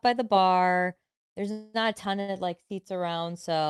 by the bar. There's not a ton of like seats around, so